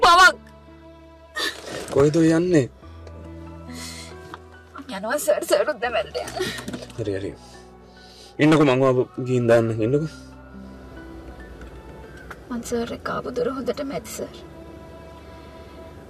පවක්. කොහෙද යන්නේ? යනවා සර් සර් උද්ද වැල්ලට යන්න. හරි හරි. ඉන්නකෝ මං ඔබ ගිහින් දාන්න ඉන්නකෝ. මං සර් කාබුදුර හොඳට මැති සර්.